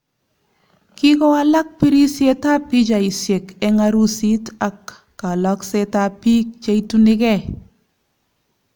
kigowalak birisietab pichaisyek eng arusiit ak kaloksetab biik cheitunigei